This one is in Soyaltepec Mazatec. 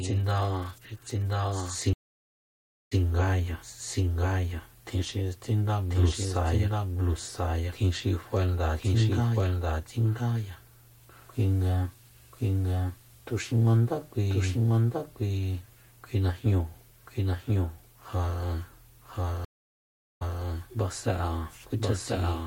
tjin tjin xi tsinda singáya tjin xi tsinda blusayaya tjin xi faldaya tsindaya kuinga tuxi manda kui najñúu ja base'an kucha tsi'in